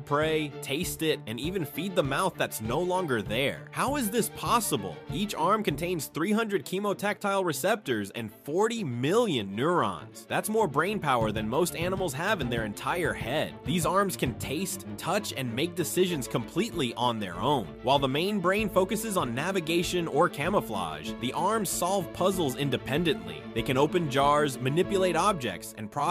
prey, taste it, and even feed the mouth that's no longer there. How is this possible? Each arm contains 300 chemotactile receptors and 40 million neurons. That's more brain power than most animals have in their entire head. These arms can taste, touch, and make decisions completely on their own. While the main brain focuses on navigation or camouflage, the arms solve puzzles independently. They can open jars, manipulate objects, and